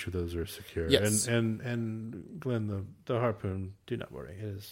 sure those are secure. Yes. And and and Gllen, the, the harpoon, do not worry. It is